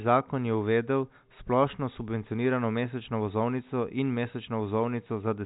zakon je uvedel splošno subvencionirano mesečno vozovnico in mesečno vozovnico za